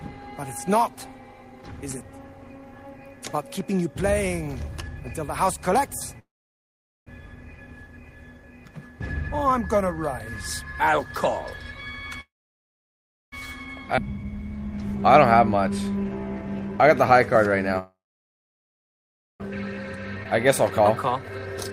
But it's not, is it? It's about keeping you playing until the house collects. Oh, I'm gonna rise. I'll call. I I don't have much. I got the high card right now. I guess I'll call. I'll call.